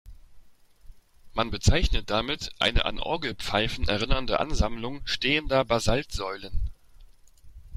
Man bezeichnet damit eine an Orgelpfeifen erinnernde Ansammlung stehender Basaltsäulen.